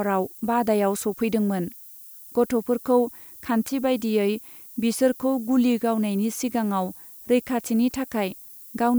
महराव बादायाव सौफैदोंमोन, गथ'फोरखौ खान्थि बायदियै बिसोरखौ गुलि गावनायनि सिगाङाव रैखाथिनि थाखाय गावनि